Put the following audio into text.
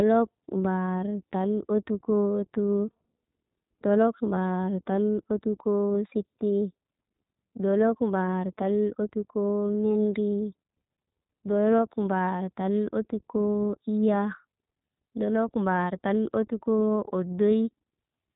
dolok mbaar tal ottukoo tuur dolok mbaar tal ottukoo sitii, dolok mbaar tal ottukoo mendrii, dolok mbaar tal ottukoo iyyaa, dolok mbaar tal ottukoo oddoy,